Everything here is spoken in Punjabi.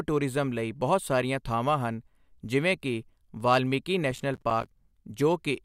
ਟੂਰਿਜ਼ਮ ਲਈ ਬਹੁਤ ਸਾਰੀਆਂ ਥਾਵਾਂ ਹਨ, ਜਿਵੇਂ ਕਿ ਵਾਲਮੀਕਿ ਨੈਸ਼ਨਲ ਪਾਰਕ ਜੋ ਕਿ